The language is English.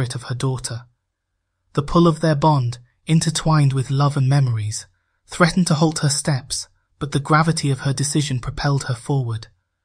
of her daughter. The pull of their bond, intertwined with love and memories, threatened to halt her steps, but the gravity of her decision propelled her forward.